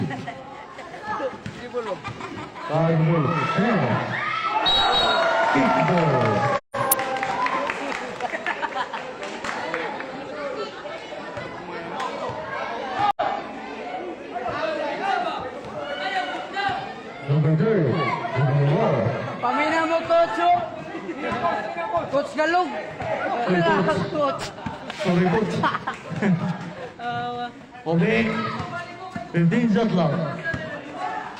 Pamina mo, Coach! Oh. Coach Galog! Coach! Sorry po. Uh, okay. Fifteen shot lang.